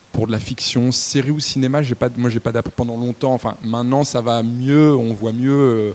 pour de la fiction, série ou cinéma, j'ai pas, moi j'ai pas pendant longtemps. Enfin, maintenant ça va mieux, on voit mieux